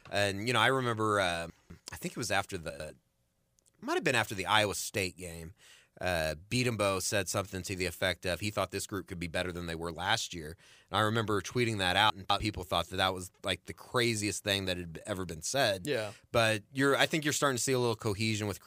And, you know, I remember, uh, I think it was after the, might have been after the Iowa State game. Uh, Bedenbaugh said something to the effect of he thought this group could be better than they were last year. And I remember tweeting that out, and people thought that that was like the craziest thing that had ever been said. Yeah. But you're, I think you're starting to see a little cohesion with